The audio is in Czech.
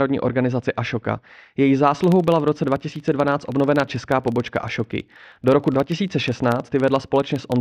organizaci Ashoka. Její zásluhou byla v roce 2012 obnovena česká pobočka Ashoky. Do roku 2016 ji vedla společně s